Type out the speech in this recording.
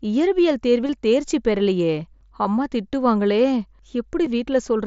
இயற்பியல் தேர்வில் தேர்ச்சி பெறலியே. அம்மா திட்டுவாங்களே. எப்பிடி வீட்ல